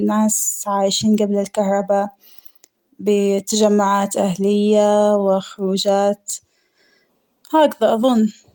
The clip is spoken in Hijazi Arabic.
الناس عايشين قبل الكهربا بتجمعات أهلية وخروجات ، هكذا أظن